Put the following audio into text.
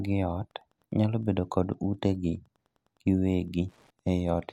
ii ot nyalo bedo kod utegi giwegi ei od